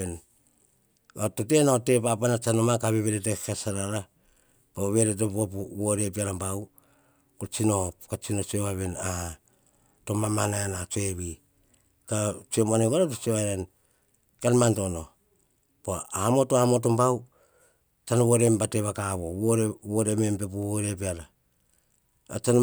veni. To tena papa na tsa noma ka veverete kia sasa rara po verete vore peara bau kotsi no op, ka tsue wa veni, a to mama nana tsue vi, tsue buana vi kora to tsue ven, kan mandono po amoto amoto bau tsa vore me nen te vere kavo, vore me nem po vore peara. O yia tsa